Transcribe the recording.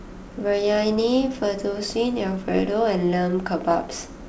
Biryani Fettuccine Alfredo and Lamb Kebabs